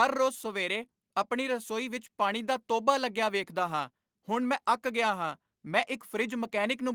ਹਰ ਰੋਜ਼ ਸਵੇਰੇ ਆਪਣੀ ਰਸੋਈ ਵਿੱਚ ਪਾਣੀ ਦਾ ਟੋਭਾ ਲੱਗਿਆ ਵੇਖਦਾ ਹਾਂ! ਹੁਣ ਮੈਂ ਅੱਕ ਗਿਆ ਹਾਂ। ਮੈਂ ਇੱਕ ਫਰਿੱਜ ਮਕੈਨਿਕ ਨੂੰ